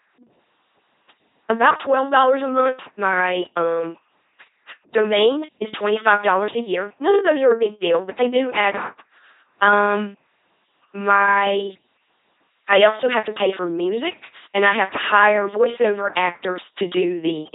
about $12 a month. My um, domain is $25 a year. None of those are a big deal, but they do add up. Um, my I also have to pay for music and I have to hire voiceover actors to do the